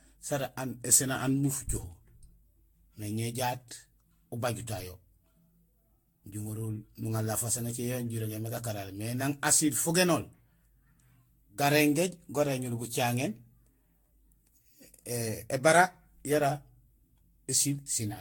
sasr aan éséén aan bu fucoho. Mais ñé jaat ubajuta yo. Nuŋanlaal façon écé yan jirégémé gakarari; mais nang asiil fugénol: garingééj gara éñul bucaŋéén, ébara yara ésiil sinaaŋ.